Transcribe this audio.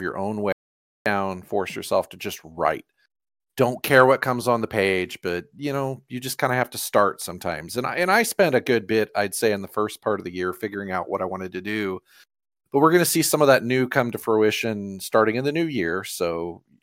your own way, down, force yourself to just write. Don't care what comes on the page, but you know, you just kind of have to start sometimes. And I and I spent a good bit, I'd say, in the first part of the year figuring out what I wanted to do. But we're going to see some of that new come to fruition starting in the new year. So,